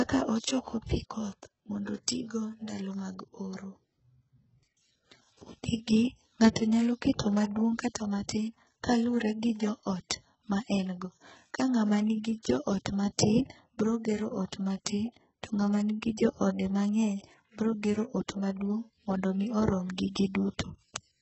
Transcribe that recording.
kaka ochoko pi koth mondo otigo ndalo mag oro. Udigi ng'ato nyalo keto maduong' kata maduong' kaluwore gi joot, ma en go. Kang'ama nigi joot matin, biro gero ot matin. Kangama nigi joode mang'eny, biro gero ot maduong' mondo mi oromgi giduto.